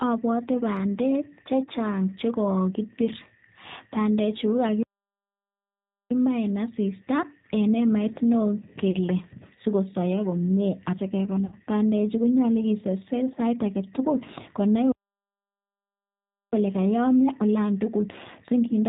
obwote bandek che chang che kogibir. Bandechu kokagima en asista en emait neo kele si kosoiyo komye asikityo kegonor. Bandechu konyolu kiserser sait age tugul konai kole koyomyo olon tugul asi ngindo